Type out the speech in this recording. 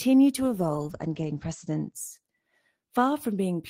continue to evolve and gain precedence. Far from being